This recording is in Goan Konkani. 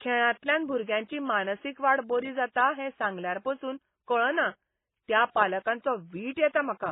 खेळांतल्यान भुरग्यांची मानसीक वाड बरी जाता हें सांगल्यारपासून कळना त्या पालकांचो वीट येता म्हाका.